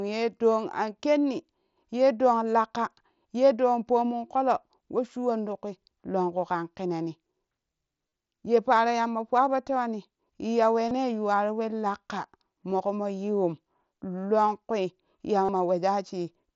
ye dang an kenni ye dong lakka yedong poomam kolo wa shuwan ti ku longu kan kineni ye paro yamma fuwa po tewani yaweni yuwaro we lakka mokomo yiwon longkwi yamma wojaji